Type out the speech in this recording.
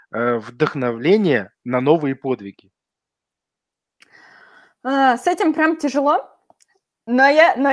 вдохновление на новые подвиги? А, с этим прям тяжело, но я, но